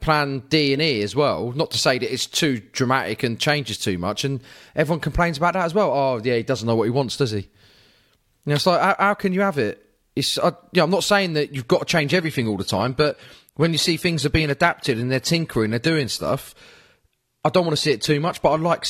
plan D and E as well. Not to say that it's too dramatic and changes too much, and everyone complains about that as well. Oh, yeah, he doesn't know what he wants, does he? You know, it's like how, how can you have it? It's I, you know, I'm not saying that you've got to change everything all the time, but when you see things are being adapted and they're tinkering, they're doing stuff. I don't want to see it too much, but I like